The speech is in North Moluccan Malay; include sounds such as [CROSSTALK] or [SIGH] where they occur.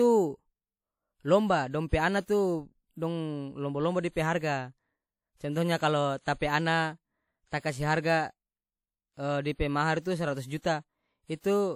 tu lomba dong pe ana tu dong lomba-lomba dia pe harga contohnya kalo ta pe ana ta kase harga [HESITATION] dia pe mahar itu seratus juta itu